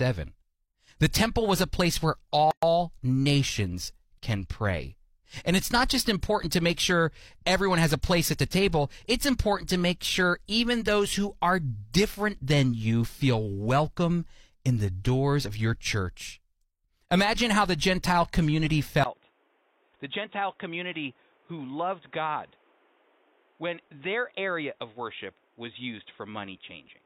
7. The temple was a place where all nations can pray. And it's not just important to make sure everyone has a place at the table, it's important to make sure even those who are different than you feel welcome in the doors of your church. Imagine how the Gentile community felt the Gentile community who loved God when their area of worship was used for money changing.